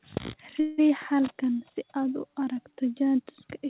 Riix halkan si aad u aragto jaantuska